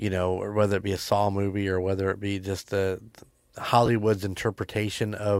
you know, or whether it be a Saw movie or whether it be just a Hollywood's interpretation of